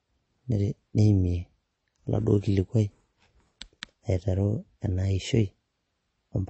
aimie oladuo kilikwai aiteru ena ishoi